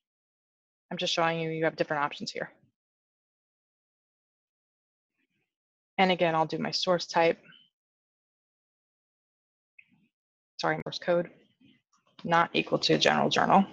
I'm just showing you, you have different options here. And again, I'll do my source type. Sorry, source code, not equal to general journal.